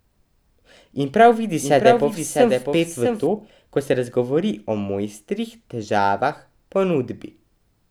In prav vidi se, da je povsem vpet v to, ko se razgovori o mojstrih, težavah, ponudbi ...